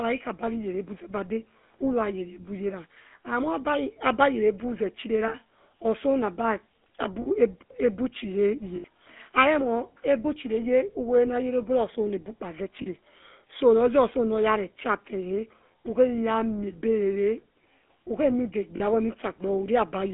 wa ikhaba yele obuzedo hulor ayele ebuyela amur abayele ebuzechile la oso nabu chuye aremur ebuchiye aremur uwelo nayele obula oso nabukpaze chire so loze osonoya rechafere huliya miobewhewhe hukheli miudegbe wor nika agbor